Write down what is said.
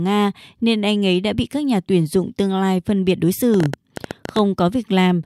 Nga nên anh ấy đã bị các nhà tuyển dụng tương lai phân biệt đối xử. Không có việc làm